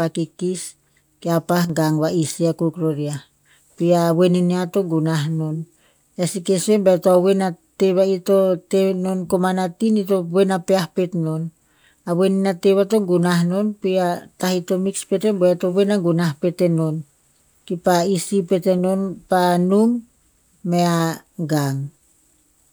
kikis. Kear gang va isi akuk ror yiah. Pi a voen inia to gunah non. E seke sue be to voen a te va'ih to te non koman a tin ito voen na peah pet non. A voen ina te ve to gunah non pi a tah ir miks pet rebuer to voen na gunah pet enon. Kipah isi pet enon pah nung, mea gang.